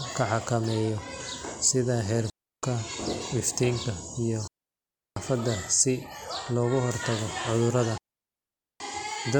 la xakameeyo sida heerkulka, iftiinka, iyo nadaafadda si looga hortago cudurro.